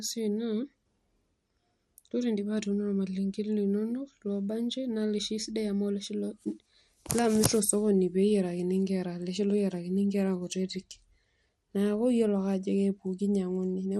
siai naa, ore indipa atuuno ilmalengen linonok loobanji naa iloshi sidan amu iloshi lilo amirr tosokoni pee eyiarakini inkera, iloshi ooyiarakini inkera kutitik, neeku iyiolo ake ajo kinyianguni. Neeku